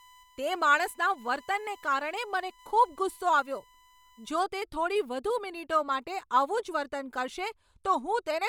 તે માણસના વર્તનને કારણે મને ખૂબ ગુસ્સો આવ્યો. જો તે થોડી વધુ મિનિટો માટે આવું જ વર્તન કરશે તો હું તેને